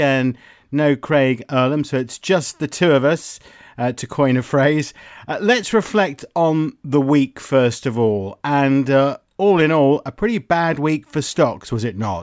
and no Craig Erlam, so it's just the two of us, uh, to coin a phrase. Uh, let's reflect on the week, first of all. And uh, all in all, a pretty bad week for stocks, was it not?